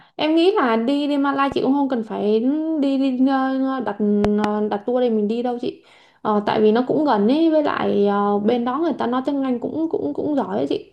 em nghĩ là đi đi Malai chị cũng không cần phải đi, đi ờ, đặt ờ, đặt tour để mình đi đâu chị. Ờ, tại vì nó cũng gần ấy, với lại ờ, bên đó người ta nói tiếng Anh cũng cũng cũng giỏi ấy chị.